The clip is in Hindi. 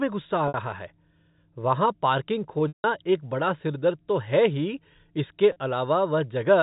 में गुस्सा आ रहा है। वहाँ पार्किंग खोजना एक बड़ा सिर दर्द तो है ही, इसके अलावा वह जगह